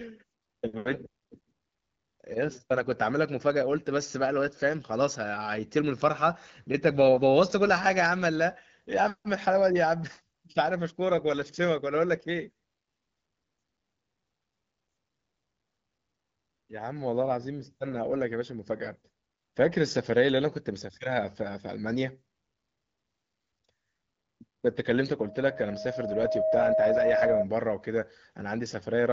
يس انا كنت عامل لك مفاجاه قلت بس بقى الواد فاهم خلاص ه- هيطير من الفرحه لقيتك بو- بوظت كل حاجه يا عم لا يا عم الحلاوه دي يا عم مش عارف اشكرك ولا اشتمك ولا اقول لك ايه يا عم والله العظيم استنى هقول لك يا باشا المفاجاه فاكر السفريه اللي انا كنت مسافرها في, في المانيا كنت كلمتك قلت لك انا مسافر دلوقتي وبتاع انت عايز اي حاجه من بره وكده انا عندي سفريه